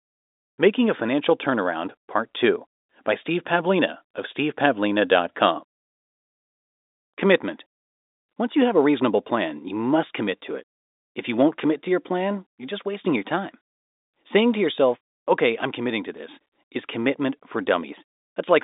Making a Financial Turnaround, Part 2 by Steve Pavlina of stevepavlina.com. Commitment. Once you have a reasonable plan, you must commit to it. If you won't commit to your plan, you're just wasting your time. Saying to yourself, okay, I'm committing to this, is commitment for dummies. That's like